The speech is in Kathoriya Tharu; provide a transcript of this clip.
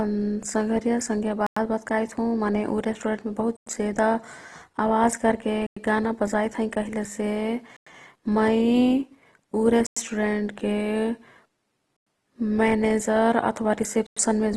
सन्घरिया संगे बात बत्काईत् हुँ। मने उ रेस्टुरेन्टमे बहुत जेदा अवाज कर्के गाना बजाईत् हैं कह्लेसे मै उ रेस्टुरेन्टके मेनेजर अथवा रिसेप्सनमे